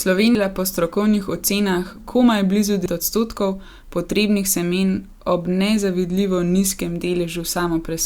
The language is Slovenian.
Slovenija pridela po strokovnih ocenah komaj blizu odstotkov potrebnih semen ob nezavidljivo nizkem deležu samopreskrbe.